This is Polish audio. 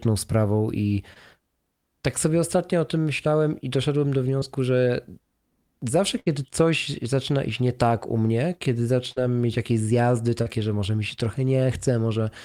sprawą i tak sobie ostatnio o tym myślałem i doszedłem do wniosku, że zawsze, kiedy coś zaczyna iść nie tak u mnie, kiedy zaczynam mieć jakieś zjazdy takie, że może mi się trochę nie chce, może